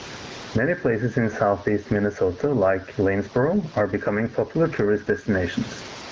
Many places in Southeast Minnesota, like Lanesboro, are becoming popular tourist destinations.